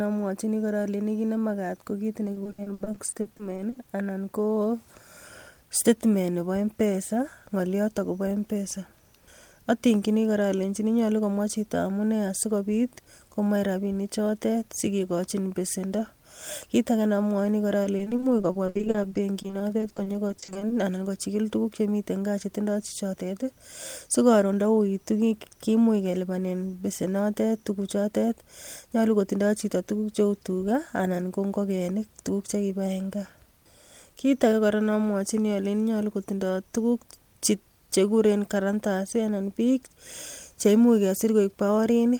neomwochini, olenyini kit nemakat ko kit nekikuuren bank statements anan ko statement nebo mpesa. Ngoliot akobo mpesa, atingyiini kora olenyiin nyolu komwa chito amune asikobiit komach rabinichotet sikikochin besendoo. Kitage kora neomwochini olenyini imuch kobwa biik ab benkiinotet konyon kochegen anan kochigil tuguuk chemiten gaa chetindoo chichotet sikoron ndo uitu kimuche kelipanen besenotet tuguchotet. Nyolu kotindoi chito tuguuk cheu tugaa anan ko ingokenik tuguk chekibai en gaa. Kitage kora neomeochini olenyini nyolu kotindoi tuguuk chekikuuren guarantors anan biik cheimuch kesir koik baorinik.